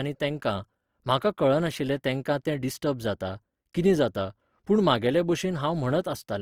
आनी तेंकां, म्हाका कळनाशिल्लें तेंकां तें डिस्टर्ब जाता, कितें जाता, पूण म्हागेले बशेन हांव म्हणत आसतालें